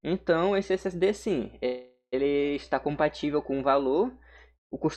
Então, esse SSD sim, ele está compatível com o valor, o